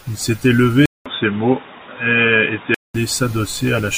Il s'était levé, sur ces mots, et était allé s'adosser à la